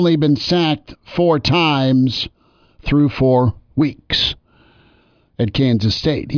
been sacked four times through four weeks at Kansas State. He